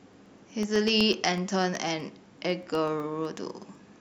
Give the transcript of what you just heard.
Hazelle Anton and Edgardo